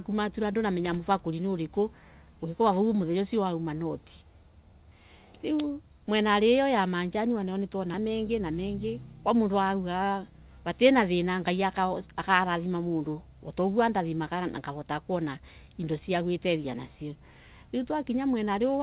na nduramenya muvakuri ni uriku koguo muthenya usio wauma noti, riu mwenali ya majani ni twonaga nyingi kwa mundu augaga nga akarathima mundo tuguo andathimaga, ngavota kwona indo cia gwetethia nasio riu twakinya mwenali WA